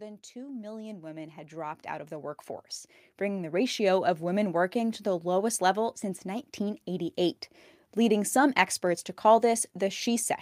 than 2 million women had dropped out of the workforce, bringing the ratio of women working to the lowest level since 1988, leading some experts to call this the she session.